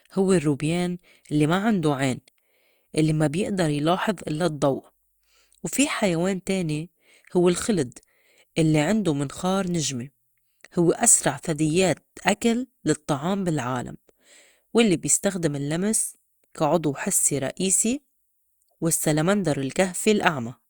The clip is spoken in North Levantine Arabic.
هوّ الرّوبيان اللّي ما عِندو عين اللّي ما بيأدر يلاحظ إلّا الضّو. وفي حيوان تاني هوّ الخِلِد الّي عندو منخار نجمة هوّ أسرع ثديّات أكل للطّعام بالعالم والّي بيستخدم الّلمس كعضو حسّي رئيسي. والسّلمندر الكهفي الأعمى